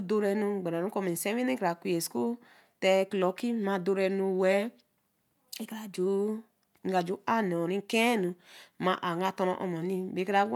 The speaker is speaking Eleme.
dorenu gberi kɔ̃ nsewine kra kwi school oteh clocki nma ju doraenu wel we nga ju ae on reke nkeehnu ma ae we nga tora on moni-ɛh be kra gwa